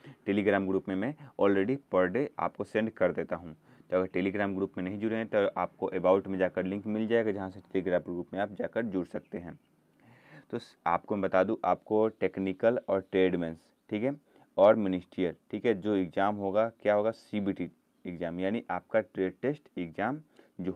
Telegram group में मैं already per day आपको सेंड कर देता हूँ तो अगर टेलीग्राम ग्रुप में नहीं जुड़े हैं तो आपको अबाउट में जाकर लिंक मिल जाएगा जहाँ से टेलीग्राम ग्रुप में आप जाकर जुड़ सकते हैं तो आपको मैं बता दूँ आपको टेक्निकल और ट्रेडमेंस ठीक है और मिनिस्ट्रियल ठीक है जो एग्ज़ाम होगा क्या होगा सी एग्ज़ाम यानी आपका ट्रेड टेस्ट एग्ज़ाम जो